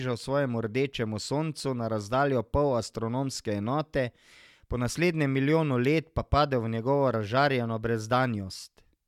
svojemu rdečemu soncu na razdaljo pol astronomske enote, po naslednjem milijonu let pa padel v njegovo razžarjeno brezdanjost.